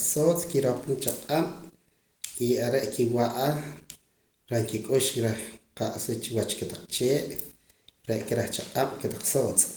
sootz' kiropana chaq'ab' y are' kiwa'a reh kik'ux reh qa'sa chi wach kotaq chee' re'aka reh chaq'ab' kotaq sootz'